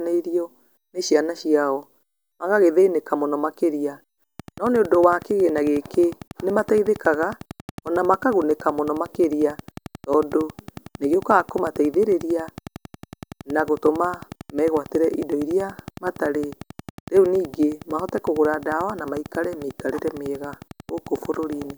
matiganĩirio nĩciana ciao, magagĩthĩnĩka mũno makĩria, no nĩũndũ wa kĩgĩna gĩkĩ, nĩmateithĩkaga ona makagunĩka mũno makĩria tondũ nĩgĩũkaga kũmateithĩrĩrĩa na gũtũma megwatĩre indo iria matarĩ, rĩu ningĩ mahote kũgũra ndawa na maikare mĩikarĩre mĩega gũkũ bũrũri-inĩ.